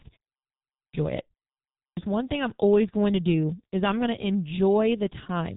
enjoy it. Because there's one thing I'm always going to do is I'm going to enjoy the time